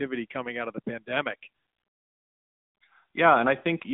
activity coming out of the pandemic. Yeah, and I think you